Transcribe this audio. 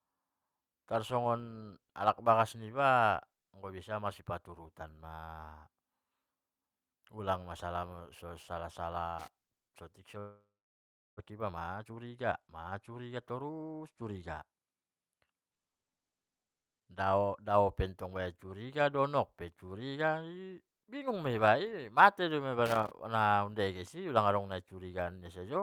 tarsongon alak bagas niba anggo bisa marsipaturutan a. ulang salah marsisalah salah, iba otik macuriga, macuriga, torus curiga dao pe tong curiga donok pe curiga, mate do iba i ulang naadong curiga sajo.